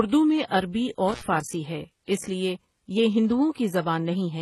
اردو میں عربی اور فارسی ہے اس لیے یہ ہندوؤں کی زبان نہیں ہے